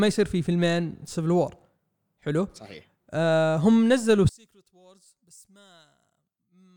ما يصير في فيلمين سيفل وور حلو؟ صحيح آه هم نزلوا سيكريت وورز بس ما